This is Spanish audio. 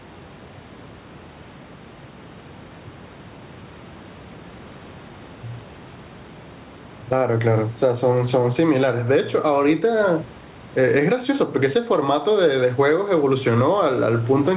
Claro, claro, o sea, son, son similares. De hecho, ahorita eh, es gracioso porque ese formato de, de juegos evolucionó al, al punto en